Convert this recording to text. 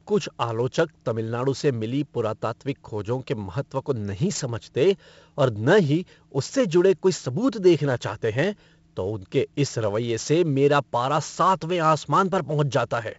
कुछ आलोचक तमिलनाडु से मिली पुरातात्विक खोजों के महत्व को नहीं समझते और न ही उससे जुड़े कोई सबूत देखना चाहते हैं, तो उनके इस रवैये से मेरा पारा सातवें आसमान पर पहुँच जाता है।